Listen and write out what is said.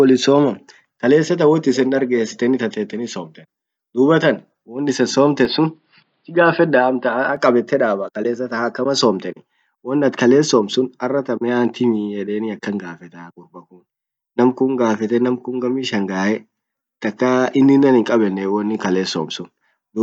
wollin soma kalesatan wot isen darge siteni tateteni somt, dubatan won isen somten sun sigafedda amtan haakabete daba kalesatan akama somten won at kales somt sun arratan me ant himmi edeni akan gafetaa nam kun gafete nam kun gammi shangae takka ininen hinkabenne wonin kales somt sun dub